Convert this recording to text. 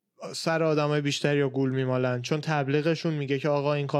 سر آدم های بیشتر یا گول میمالن چون تبلیغشون میگه که آقا این